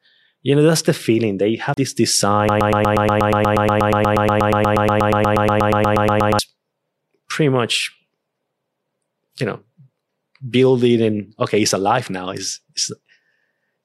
you know that's the feeling they have this design pretty much you know build it and okay it's alive now it's it's,